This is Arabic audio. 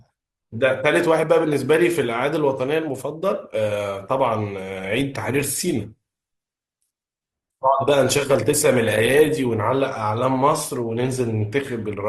ده تالت واحد بقى بالنسبة لي في الأعياد الوطنية المفضل آه طبعا آه، عيد تحرير سيناء نقعد بقى نشغل تسع من الأيادي ونعلق أعلام مصر وننزل ننتخب